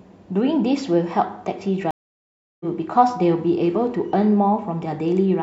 doing this will help taxi drivers too because they'll be able to earn more from their daily